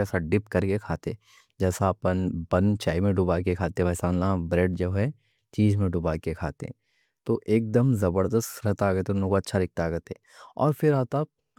ایسے ڈِپ کر کے کھاتے، جیسے اپن بن چائے میں ڈُبا کے کھاتے، روٹی چیز میں ڈُبا کے کھاتے۔ تو ایک دم زبردست رہتا۔ اور پھر آتا